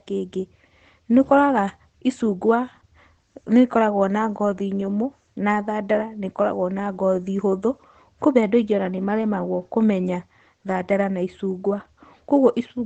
kĩngĩ. Nĩ ũkoraga icungwa nĩrĩkoragwo na ngothi nyũmũ, na thandara nĩkoragwo na ngothi hũthũ, kumbe andũ aingĩ nĩmaremagwo kũmenya thandara na icungwa. Kwogwo icungwa